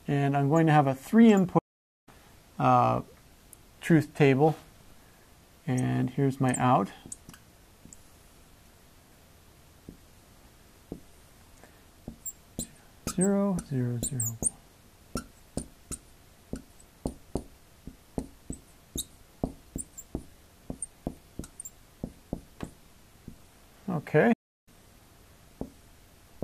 and I'm going to have a three input uh, truth table and here's my out. zero zero zero one. Okay.